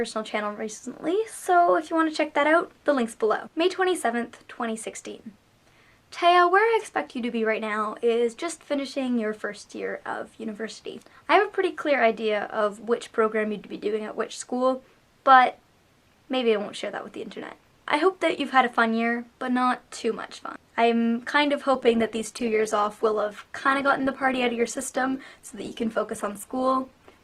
personal channel recently, so if you want to check that out, the link's below. May 27th, 2016. Tia, where I expect you to be right now is just finishing your first year of university. I have a pretty clear idea of which program you'd be doing at which school, but maybe I won't share that with the internet. I hope that you've had a fun year, but not too much fun. I'm kind of hoping that these two years off will have kind of gotten the party out of your system so that you can focus on school,